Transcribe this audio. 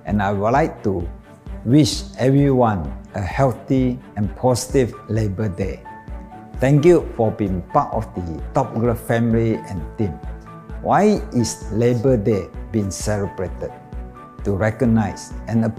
and I would like to wish everyone a healthy and positive Labor Day. Thank you for being part of the Top Glove family and team. Why is Labor Day being celebrated? To recognize and